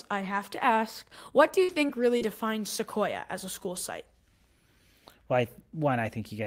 I have to ask, what do you think really defines Sequoia as a school site? Well, I, one, I think you guys